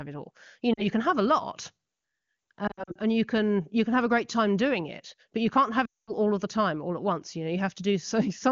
have it all. You know, you can have a lot, um, and you can you can have a great time doing it, but you can't have all of the time, all at once. You know, you have to do so, some